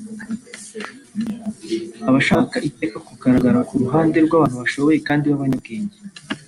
aba ashaka iteka kugaragara ku ruhande rw’abantu bashoboye kandi b’abanyabwenge